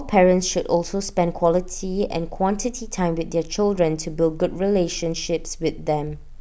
parents should also spend quality and quantity time with their children to build good relationships with them